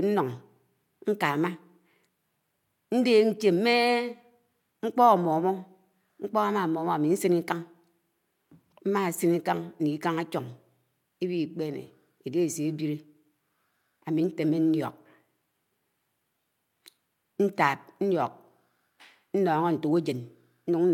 ṉlon, ṉkámá, ṉlep nché m̱me ṉkpo ámúm̱o̱, ṉkpo ámám̱úm̱o ám̱i ṉsín lkán mm̱sin, lkan ná lkán ácho̱n, IIñikpe̱ne̱ álesi abi̱lé, ámi ntéme nlíok, ntáp nlio̱k nnóho ṉtokéjen, nún ṉno